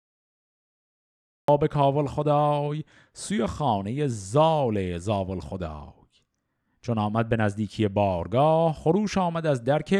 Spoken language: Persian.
کاول خدای سوی خانه زال زاول خدای چون آمد به نزدیکی بارگاه خروش آمد از درک